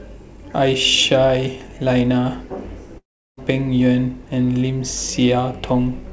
Aisyah Lyana Peng Yuan and Lim Siah Tong